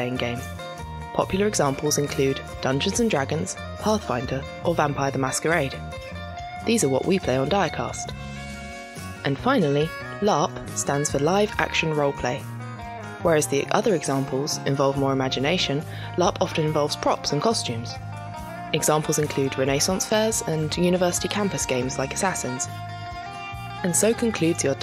Playing Game. Popular examples include Dungeons and Dragons, Pathfinder, or Vampire the Masquerade. These are what we play on Direcast. And finally, LARP stands for Live Action Roleplay. Whereas the other examples involve more imagination, LARP often involves props and costumes. Examples include Renaissance fairs and university campus games like Assassins. And so concludes your